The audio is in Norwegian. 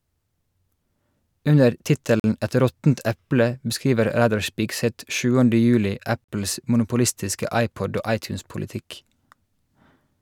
Under tittelen "Et råttent eple" beskriver Reidar Spigseth 7. juli Apples monopolistiske iPod- og iTunes-politikk.